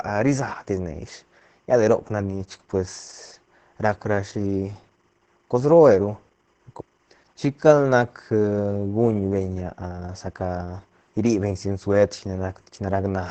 ri sa tiste ish lla de roc nac ni pues rac rashi cos rooeru co chicgal nac guñbeñ sa ca iribeñ sin suetr chi nac chine rac nal.